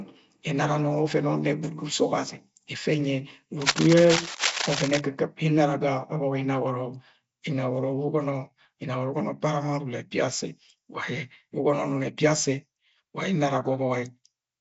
mi inana nọngo ọ nne gwud ga uso o̱bazi ẹfẹ ẹnyi e. Utu yẹ ovẹn okikie yẹ nnara ga ọbọk inaworo, inawọrọ wẹ ugọnọ paramount ruler e̱ Biase, aye nnar ga ọbo̱k e.